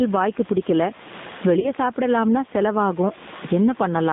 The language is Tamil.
வாய்க்கு பிடிக்கல, வெளிய சாப்பிடலாம்னா செலவாகும், என்ன பண்ணலாம்.